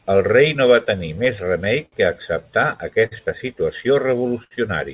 El rei no va tenir més remei que acceptar aquesta situació revolucionaria.